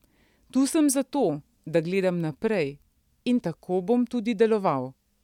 Tu sem zato, da gledam naprej, in tako bom tudi deloval.